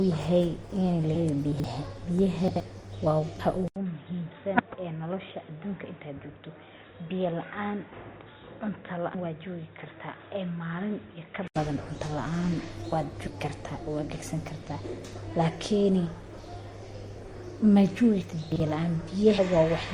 yahay ini laga helayo biyaha, biyaha waa waxa ogu muhiimsan ee nilosha adunka inta jogto biya laan cunta laan waa jogi kartaa malin iyo kabadan cunta laan wajogi kartaa lakini majogi kartid biya laan biyaha waa waxyala